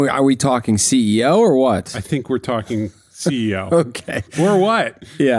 we, are we talking CEO or what? I think we're talking CEO. okay. We're what? Yeah.